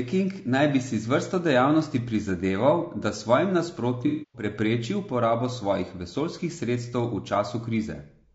Peking naj bi si z vrsto dejavnosti prizadeval, da svojim nasprotnikom prepreči uporabo svojih vesoljskih sredstev v času krize.